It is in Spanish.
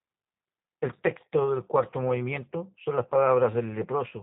El texto del cuarto movimiento son las palabras del leproso